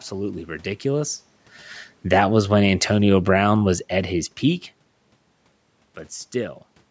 absolutely ridiculous. That was when Antonio Brown was at his peak. But still,